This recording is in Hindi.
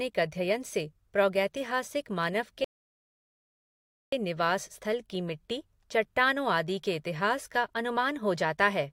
अध्ययन से प्रागैतिहासिक मानव के निवास स्थल की मिट्टी, चट्टानों आदि के इतिहास का अनुमान हो जाता है।